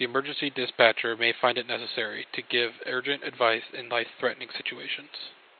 The emergency dispatcher may find it necessary to give urgent advice in life-threatening situations.